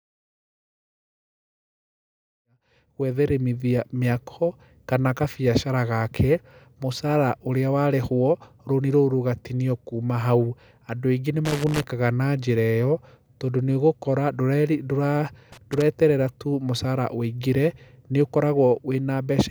ahote gũkorwo agĩthi gũthenderemithia gwĩtherimithia mĩako, kana kabiacara gake mũcara ũrĩa warĩhwo, runi rũũ rũgatinio kũma haũ. Andũ aingĩ nĩmagũnĩkaga na njĩra ĩyo, tondũ nĩũgũkora ndũreri, ndũraa, ndũreterera tũ mũcara wĩingĩre, nĩũkoragwo ũrĩ na mbeca